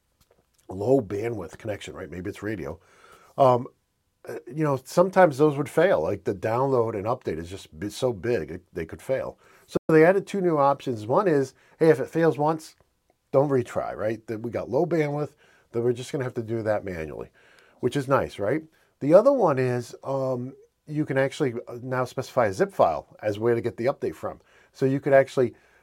low bandwidth connection, right? Maybe it's radio. Um, you know, sometimes those would fail. Like the download and update is just so big, they could fail. So they added two new options. One is, hey, if it fails once, don't retry, right? That we got low bandwidth, that we're just going to have to do that manually, which is nice, right? The other one is um, you can actually uh, now specify a zip file as where to get the update from. So you could actually